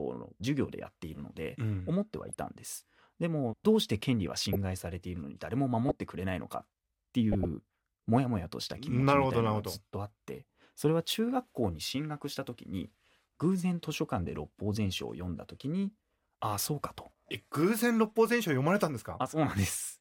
法の授業でやっているので、思ってはいたんです。でもどうして権利は侵害されているのに誰も守ってくれないのかっていうもやもやとした気持ちみたいなのがずっとあって、それは中学校に進学した時に、偶然図書館で六法全書を読んだ時に、ああ、そうかと。え、偶然六法全書読まれたんですかあ、そうなんです。